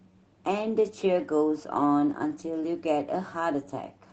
and the cheer goes on until you get a heart attack